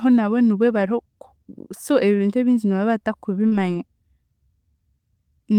nabo nibwo bariho so ebintu ebingi niba batakubimanya.